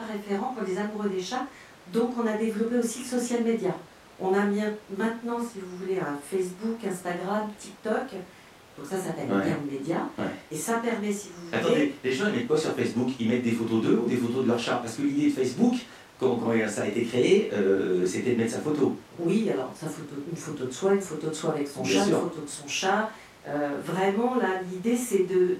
référent pour les amoureux des chats. Donc, on a développé aussi le social media. On a maintenant, si vous voulez, un Facebook, Instagram, TikTok, donc ça s'appelle Miaou Media média. Et ça permet, si vous voulez. Attendez, les gens, ils mettent quoi sur Facebook Ils mettent des photos d'eux ou des photos de leur chat Parce que l'idée de Facebook, quand, ça a été créé, euh, c'était de mettre sa photo. Oui, alors sa photo, une photo de soi, une photo de soi avec son chat, une photo de son chat. Euh, vraiment, là, l'idée, c'est de,